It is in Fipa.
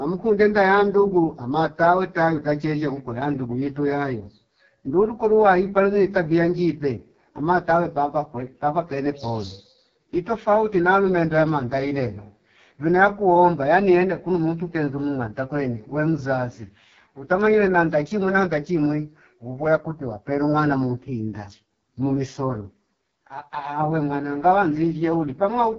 Mwam kundenda ya ndugu ama tawotaluta cheje ukwe yandu guni tuyaye ndulu kulwa palu ziyeta viya njipe omatawe paapa powe paapa pene poon itofuti nalo nembe amangailelo vino ya kuomba yani yene kulu muntu kezu munganta kwene we mzazi utamanyile nanda kwi mwinanta kimwi mvua ya kuti wa pelu mwana muntinda mumisolo ahh awe mwana ngawa mvivyo uli pamua utu